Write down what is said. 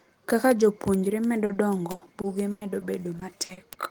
Kaka jopuonjre medo dongo, buge medo bedo matek.